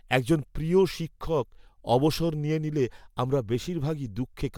একজন প্রিয় শিক্ষক অবসর নিয়ে নিলে আমরা বেশীরভাগই দুঃখে